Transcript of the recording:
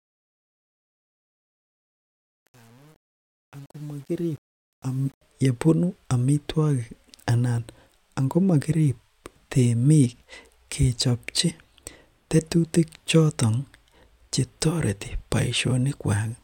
en emoni ngamun ango mokirib yebunu amitwogiki anan angomokirib temik kechopchi tetutichoton chetoreti boishonikwak